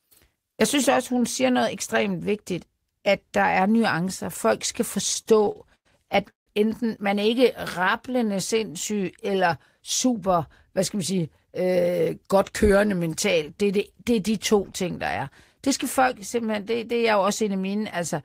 Jeg synes også, hun siger noget ekstremt vigtigt, at der er nuancer. Folk skal forstå, at enten man er ikke rablende sindssyg, eller super, hvad skal man sige, øh, godt kørende mentalt. Det er, det, det er de to ting, der er. Det skal folk simpelthen, det, det er jo også en af mine, altså,